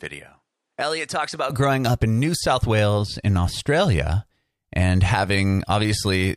video. Elliot talks about growing up in New South Wales in Australia and having obviously